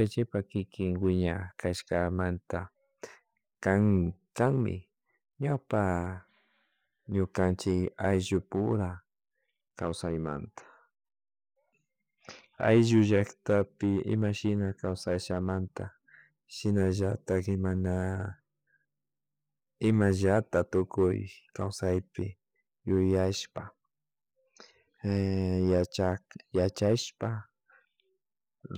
chikpa kikin wiña kashkamanta kan kanmi ñuka, ñukachik ayllu pura kawsaymanta ayllu llaktapi ima shina kawsashamanta shinallatak imana imallatak tukuy kawsaypi yuyashpa yachak yachashpa